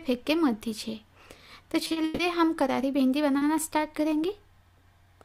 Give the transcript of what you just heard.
फेंक के मत दीजिए तो चलिए हम करारी भिंडी बनाना स्टार्ट करेंगे